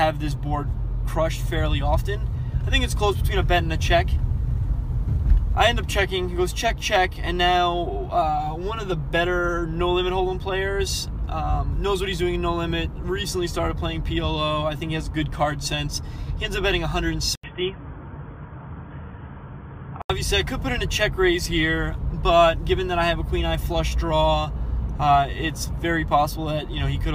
have this board crushed fairly often. I think it's close between a bet and a check. I end up checking. He goes check, check, and now uh, one of the better no limit hold'em players um, knows what he's doing in no limit. Recently started playing PLO. I think he has good card sense. He ends up betting 160. Obviously, I could put in a check raise here, but given that I have a queen high flush draw, uh, it's very possible that you know he could